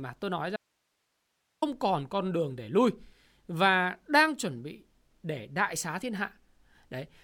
mà tôi nói rằng không còn con đường để lui và đang chuẩn bị để đại xá thiên hạ. Đấy,